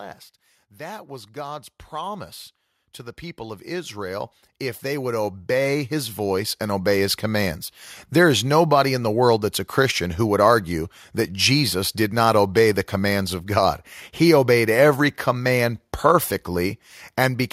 blessed. That was God's promise to the people of Israel if they would obey his voice and obey his commands. There is nobody in the world that's a Christian who would argue that Jesus did not obey the commands of God. He obeyed every command perfectly and